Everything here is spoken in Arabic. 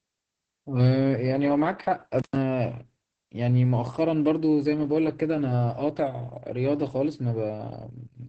آه، يعني هو معاك حق انا يعني مؤخرا برضو زي ما بقولك كده انا قاطع رياضة خالص ما ب...